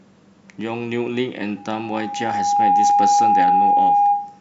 Yong Nyuk Lin and Tam Wai Jia has met this person that I know of